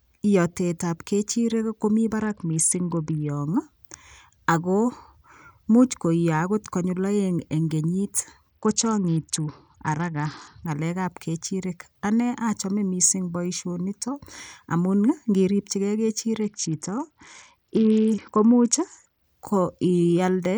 iyotet ab kechirek komi Barak mising ngobiyong Ako much koiyo agot konyul oeng eng kenyit kochongitu haraka kechirek ane achome mising boishonito amun ngiribchigei kechirek chito komuch ialde